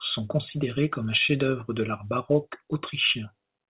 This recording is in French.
sont considérées comme un chef-d'œuvre de l'art baroque autrichien.